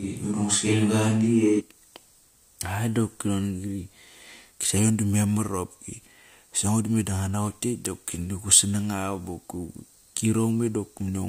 meda ngu skelim ga qana ekt Sango dame da nguat naqot kliekt dopki gu sanang aqa Girong me dopki nani ango